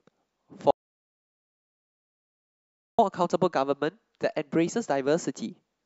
fourth more accountable government that embraces diversity